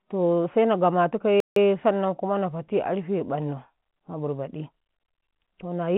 to se na gutkaye, sannan kuma na tati arte ƃanne ma burbadi to nayi